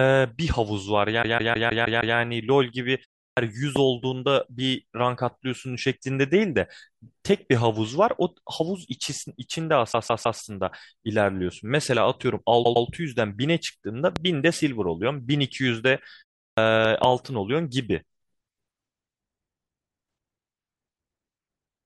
e, bir havuz var. Yani LoL gibi her 100 olduğunda bir rank atlıyorsun şeklinde değil de tek bir havuz var. O havuz içisin, içinde aslında ilerliyorsun. Mesela atıyorum 600'den 1000'e çıktığında 1000'de silver oluyorsun, 1200'de altın oluyorsun gibi.